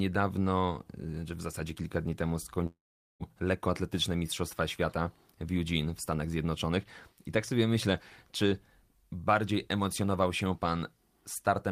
niedawno, czy w zasadzie kilka dni temu skończyły lekkoatletyczne Mistrzostwa Świata w Eugene w Stanach Zjednoczonych i tak sobie myślę, czy bardziej emocjonował się pan startem